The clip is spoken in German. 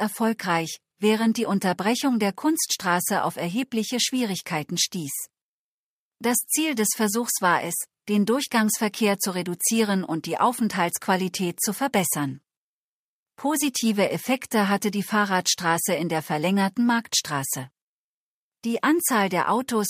erfolgreich, während die Unterbrechung der Kunststraße auf erhebliche Schwierigkeiten stieß. Das Ziel des Versuchs war es, den Durchgangsverkehr zu reduzieren und die Aufenthaltsqualität zu verbessern. Positive Effekte hatte die Fahrradstraße in der verlängerten Marktstraße. Die Anzahl der Autos